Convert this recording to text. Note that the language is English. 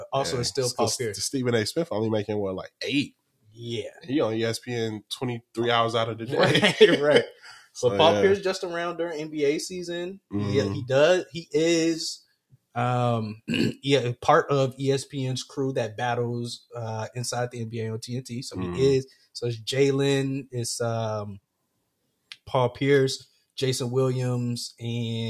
also yeah. it's still Paul Pierce. Stephen A. Smith only making what like eight. Yeah. He on ESPN 23 hours out of the day. right, right. So, Paul yeah. Pierce just around during NBA season. Mm-hmm. He, he, does. He is um, yeah, part of ESPN's crew that battles uh, inside the NBA on TNT. So mm-hmm. he is. So it's Jalen. It's um, Paul Pierce, Jason Williams,